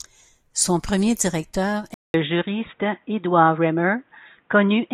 Son premier directeur est le juriste Eduard Reimer, connu